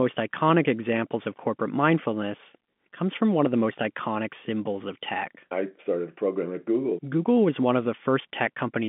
most iconic examples of corporate mindfulness comes from one of the most iconic symbols of tech. I started a program at Google. Google was one of the first tech companies